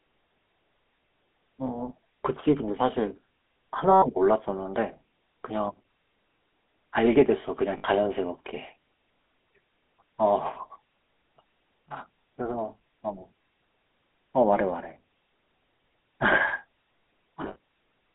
어, 그치. 근데 사실 하나도 몰랐었는데 그냥 알게 됐어. 그냥 자연스럽게. 어, 그래서, 어, 어, 말해, 말해. 응,